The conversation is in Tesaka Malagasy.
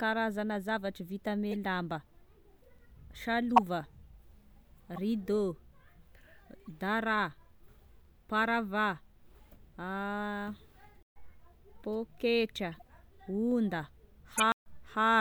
karazana zavatra vita ame ndamba: salova, rideau, dara, parava, pôketra, onda, ha- haro.